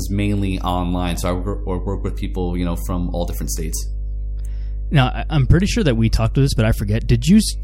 is mainly online. So I work, work with people, you know, from all different states. Now, I'm pretty sure that we talked to this, but I forget. Did you